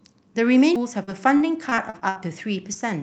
the remaining schools have a funding cut of up to three per cent